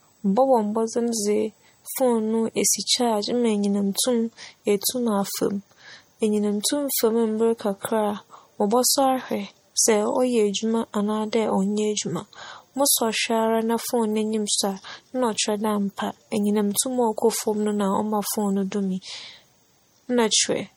mobͻbͻ mbͻdzen dze foon no esi ͻharge mma enyinam tum etum afa mu. Enyinam tum fa mu mber kakra a, mobͻsͻ ahwɛ sɛ ͻyɛ edwuma anaa dɛ ͻnnyɛ edwuma. Mosͻ hwɛ ara na foon n'enyim sͻ a nna ͻkyerɛ dɛ ampa enyinam tum a ͻkͻ famu no na ͻmaa foon no dumee. Nna kyerɛ